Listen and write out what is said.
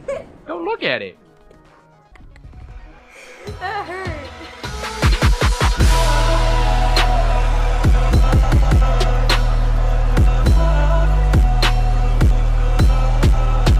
Don't look at it. that hurt.